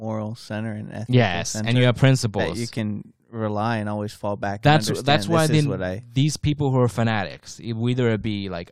moral center and ethical yes, center and you have principles that you can rely and always fall back. That's that's why I, these people who are fanatics, whether it be like